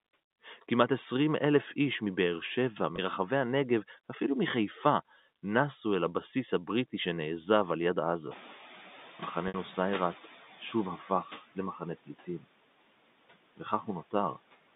כמעט עשרים אלף איש מבאר שבע, מרחבי הנגב ואפילו מחיפה נסו אל הבסיס הבריטי שנעזב על יד עזה. מחננו סיירת שוב הפך למחנה פליטים. וכך הוא נותר,